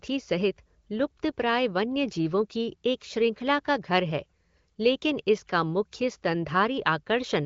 सहित लुप्तप्राय वन्यजीवों की एक श्रृंखला का घर है, लेकिन इसका मुख्य स्तनधारी आकर्षण